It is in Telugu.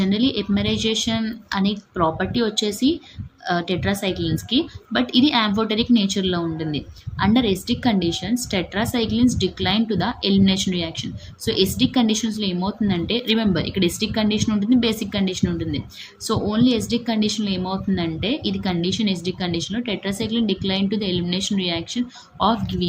జనరలీ ఎపిమరైజేషన్ అనే ప్రాపర్టీ వచ్చేసి టెట్రాసైక్లిన్స్కి బట్ ఇది యాంఫోటెరిక్ నేచర్లో ఉంటుంది under acidic conditions tetracyclines decline to the elimination reaction so acidic కండిషన్స్లో ఏమవుతుందంటే రిమెంబర్ ఇక్కడ ఎస్టిక్ కండిషన్ ఉంటుంది బేసిక్ కండిషన్ ఉంటుంది సో ఓన్లీ ఎస్టిక్ కండిషన్లో ఏమవుతుందంటే ఇది కండిషన్ ఎస్టిక్ కండిషన్లో tetracycline decline to the elimination reaction of